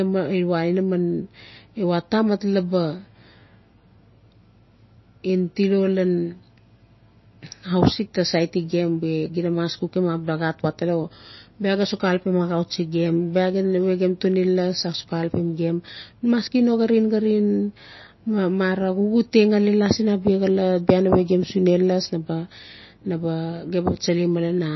iaa tamat laba in tulo lan hausik taa saiti gem we gim na mas lukim abla xag watala o bia gaa sux alpim axau tsi gem bia nave gem tuni las bia asxu xaa alpim gem maski no xarin-xarin mara xuxute gali laa sin abia xolot bia nave gem sune las na baa gem baa tsalai malen